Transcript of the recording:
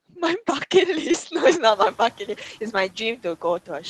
my bucket list no it's not my bucket list it's my dream to go to her